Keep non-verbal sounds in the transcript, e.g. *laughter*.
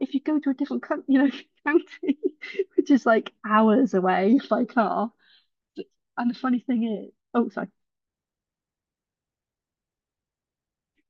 if you go to a different coun you know, *laughs* county, which is like hours away by car. And the funny thing is, oh, sorry.